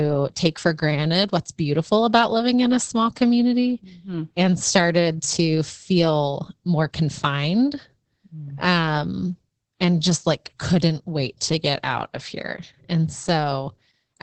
to take for granted what's beautiful about living in a small community mm-hmm. and started to feel more confined. Mm-hmm. Um, and just like couldn't wait to get out of here. And so